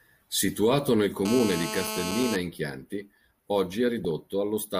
Situato nel comune di Castellina in Chianti, oggi è ridotto allo stato